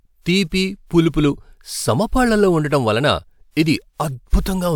తీపి, పులుపులు సమపాళ్ళలో ఉండటం వలన ఇది అద్భుతంగా